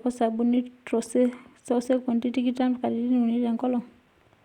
oo sabuni toosekonti tikitam katitin uni tenkolong'.